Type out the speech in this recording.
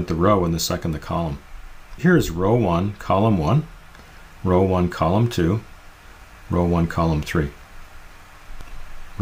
the row and the second the column. Here is row 1, column 1, row 1, column 2, row 1, column 3,